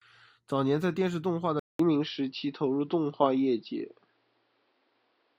早年在电视动画的黎明时期投入动画业界。